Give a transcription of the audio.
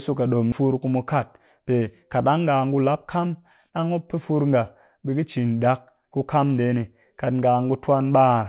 ka dom fur ku mu kaat, kat ɗang nga a ngu lap kam, ɗang mop pɨ fur nga ɓe ka cin ɗak ku kam ndee ni kat nga a ngu tuwan mbar